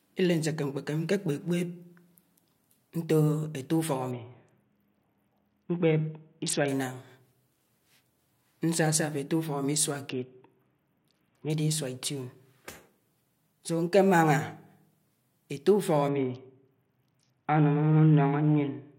iled aseke ñkpeké nke kpekpeb ñto ette ufọk ami, ñkped isua iñam ñam ñkpo ñño ette ufọk ami isua keed ányè ádè isua ition. Ñkemañga ette ufọk anyung añọñgo ñyien